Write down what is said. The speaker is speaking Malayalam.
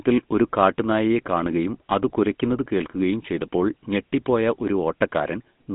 ഒരു കാട്ടുനായയെ കാണുകയും അത് കുരയ്ക്കുന്നത് കേൾക്കുകയും ചെയ്തപ്പോൾ ഞെട്ടിപ്പോയ ഒരു ഓട്ടക്കാരൻ